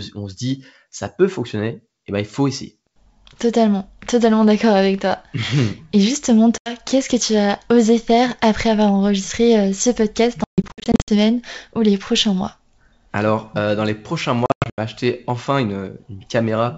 on se dit, ça peut fonctionner, eh ben, il faut essayer. Totalement, totalement d'accord avec toi. et justement, toi, qu'est-ce que tu as osé faire après avoir enregistré euh, ce podcast dans les prochaines semaines ou les prochains mois alors, euh, dans les prochains mois, je vais m'acheter enfin une, caméra